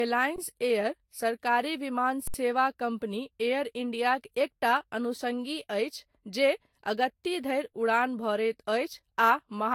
alliance Air, सरकारी विमान सेवा कम्पनी एयर इंडियाक एकटा अनुषंगी अछि जे अगत्ती धरि उड़ान भरैत अछि आ